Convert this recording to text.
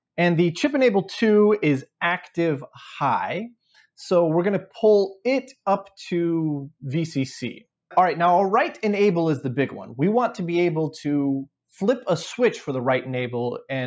And the chip enable 2 is active high. So we're gonna pull it up to VCC. All right, now a write enable is the big one. We want to be able to flip a switch for the write enable and